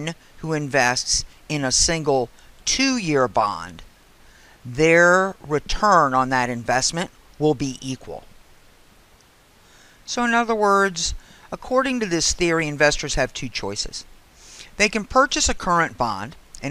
who invests in a single two year bond, their return on that investment will be equal. So, in other words, according to this theory, investors have two choices. They can purchase a current bond, and